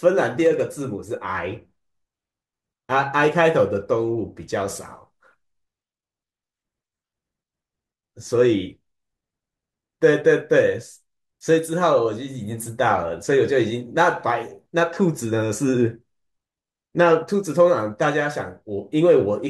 芬兰第二个字母是 I，啊 I 开头的动物比较少，所以对对对，所以之后我就已经知道了，所以我就已经那白那兔子呢是那兔子通常大家想我，因为我一